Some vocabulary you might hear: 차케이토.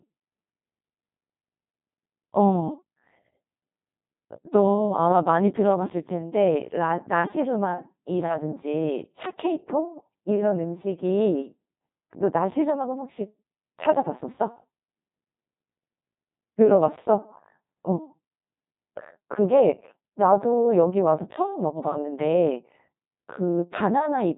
어. 너 아마 많이 들어봤을 텐데, 라, 나시르막이라든지 차케이토? 이런 음식이, 너 나시르막은 혹시 찾아봤었어? 들어봤어? 어, 그게 나도 여기 와서 처음 먹어봤는데, 그 바나나